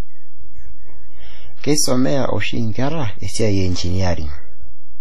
Keisomea oshi inkera esiai e engineering.